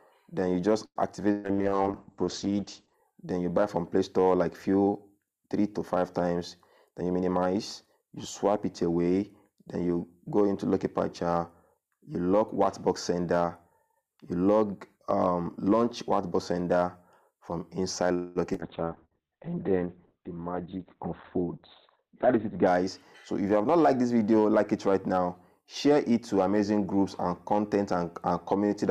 Then you just activate Premium, proceed. Then you buy from Play Store like few three to five times. Then you minimize, you swipe it away. Then you go into Lucky Patcher, you lock WhatsApp sender, you log um, launch what sender from inside Lucky Patcher and then the magic unfolds. That is it guys. So if you have not liked this video, like it right now. Share it to amazing groups and content and, and community